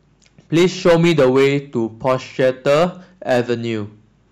please show me the way to Portchester Avenue